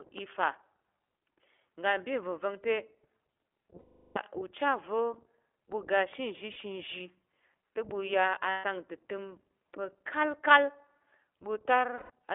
i fa ngga be nva̱ngva̱ te ucha va̱ ɓu ga shi zhi shizhi te ɓu ya atak təmtəm pa̱ kalkal ɓu tar